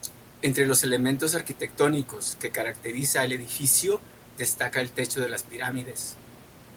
Entre los elementos arquitectónicos que caracterizan el edificio, destaca el techo de pirámides.